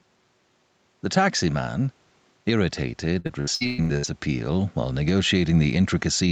The taxi man, irritated at receiving this appeal while negotiating the intricacies